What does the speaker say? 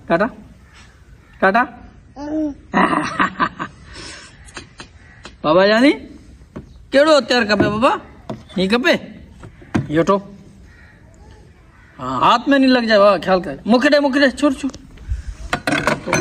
टाटा टाटा बाबा जानी केड़ो हथियार खपे बाबा नहीं खपे ये हाँ, हाथ में नहीं लग जाए बाबा ख्याल कर मुखड़े मुखड़े छोर छोड़ तो